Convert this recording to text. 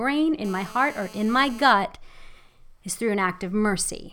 brain, in my heart, or in my gut, is through an act of mercy.